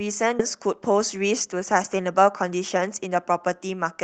recent could pose risk to sustainable conditions in the property market